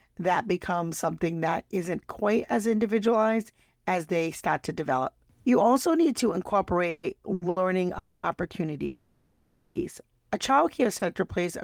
that becomes something that isn't quite as individualized as they start to develop. You also need to incorporate learning opportunities. A child care center plays a